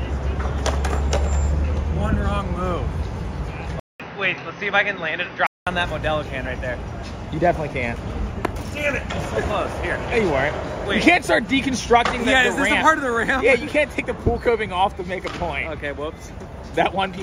One wrong move. Oh, wait, let's see if I can land it, drop it on that Modelo can right there. You definitely can. Damn it! So close. Here. There you weren't. Wait. You can't start deconstructing the, yeah, the is this ramp. part of the ramp? Yeah, you can't take the pool coving off to make a point. Okay, whoops. That one piece